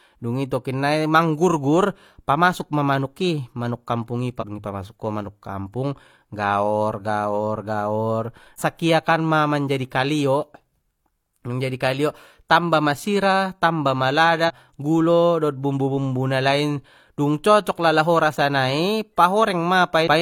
dungi tokinnai manggurgur pamasuk ma manuk i manuk kampung i dung i pamasuk ko manuk kampung gaor gaor gaor masak ia kan ma manjadi kaliok, manjadi kaliok tamba ma sira tamba ma lada gulo dot bumbu na lain dung cocok lala ho rasa nai pahoreng ma